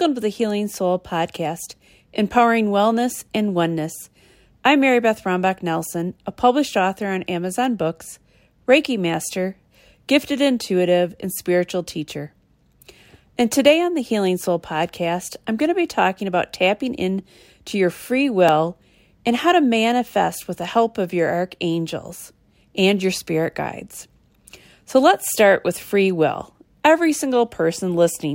to the Healing Soul Podcast, empowering wellness and oneness. I'm Marybeth Rombach Nelson, a published author on Amazon Books, Reiki Master, gifted intuitive, and spiritual teacher. And today on the Healing Soul Podcast, I'm going to be talking about tapping in to your free will and how to manifest with the help of your archangels and your spirit guides. So let's start with free will. Every single person listening